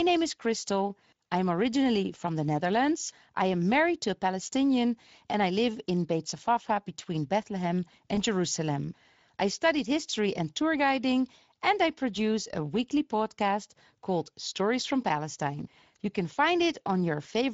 name is Crystal. I'm originally from the Netherlands. I am married to a Palestinian and I live in Beit Safafa between Bethlehem and Jerusalem. I studied history and tour guiding and I produce a weekly podcast called Stories from Palestine. You can find it on your favorite